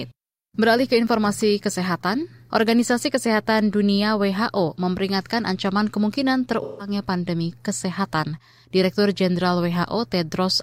Beralih ke informasi kesehatan, Organisasi Kesehatan Dunia WHO memperingatkan ancaman kemungkinan terulangnya pandemi kesehatan. Direktur Jenderal WHO Tedros